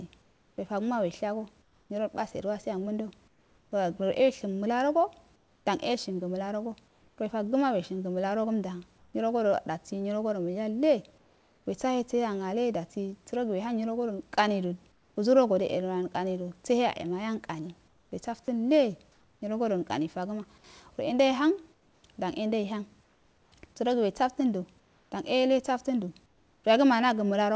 wre e weshingə məlare go dan e yenshinga malaro go wre tagama wweshungo malarogo nyrogo do dabi nywogo mai yale we sati es sehe yangaule dasi saroyi wehan nyiro godoinkamido uzurogo do mai yankanidu sehe your mayan kari sehe you mayan kani uwe safton le nyiroinkami togama wre e dawe hour dow endechan sə rogi wesoftodu dome yelu yebot əndu yagima nga məlarogən